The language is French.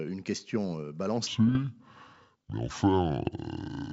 une question balancée, mais enfin,